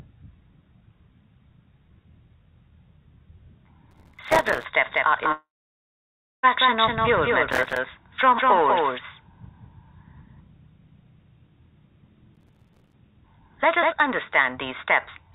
Several steps are extraction of pure metals from ores. Let us understand these steps